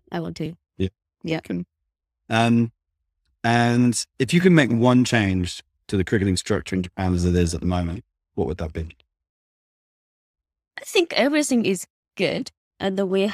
I will to. Yeah. Yeah. Um, and if you can make one change to the cricketing structure in Japan as it is at the moment, what would that be? I think everything is good. And we